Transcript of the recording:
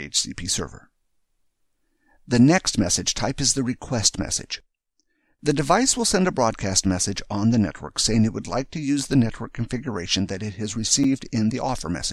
DHCP server. The next message type is the request message. The device will send a broadcast message on the network saying it would like to use the network configuration that it has received in the offer message.